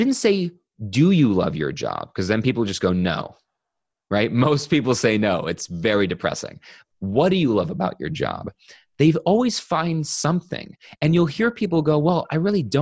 didn't say do you love your job because then people just go no right? Most people say no. It's very depressing. What do you love about your job? They've always find something. And you'll hear people go, Well, I really don't